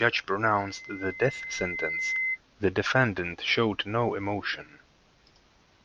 judge pronounced the death sentence, the defendant showed no emotion.